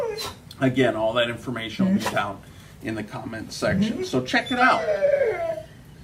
Again, all that information will be mm-hmm. down in the comments section. So check it out.